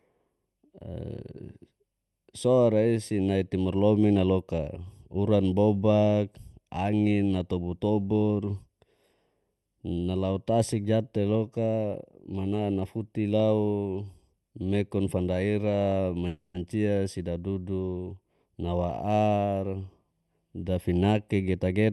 sor'a i'si nai nai timur lomina loka uran bobak, angin natobutobur, nalau tasik jat'te loka mana nafuti lau mekun fanda ira mancia si dadu nawa ar dafinaki